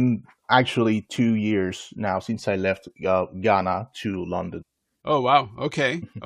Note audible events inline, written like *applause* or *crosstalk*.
been actually two years now since I left uh, Ghana to London. Oh, wow. Okay. *laughs*